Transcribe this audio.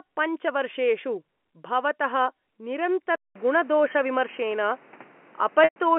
विगतपञ्चवर्षेषु भवतः निरन्तरगुणदोषविमर्शेन, अपरितोषेण